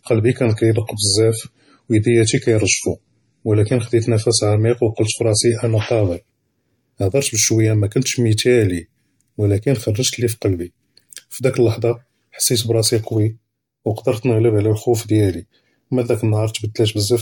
קלבי קאן קידק בזאף ו ידיה קירגפו ו לקין חדית נפס עמיק ו קולט פי ראסי אנא קאדר הודרת בשוויה מקונטש מתאלי ו לקין חרגת לי פי קלבי פי דק אלאלחזה חסת בראסי קווי ו קדרת נגלב עלא אלח'ופ דיאלי מן דק אלנהאר תבדלת בזאף